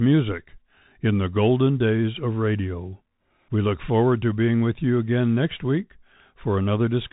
music in the golden days of radio. We look forward to being with you again next week for another